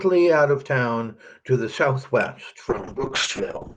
out of town to the southwest from Brooksville.